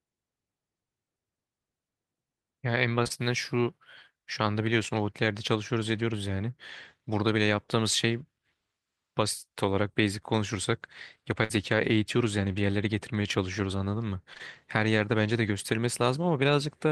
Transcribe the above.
Ya en basitinden şu şu anda biliyorsun Outlier'de çalışıyoruz ediyoruz yani. Burada bile yaptığımız şey basit olarak basic konuşursak yapay zeka eğitiyoruz yani bir yerlere getirmeye çalışıyoruz anladın mı? Her yerde bence de gösterilmesi lazım ama birazcık